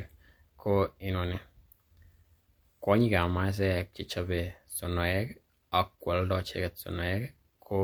ko inoni, kwonyik ab Masaaek che chobe sonoek ak koalda icheget sonoek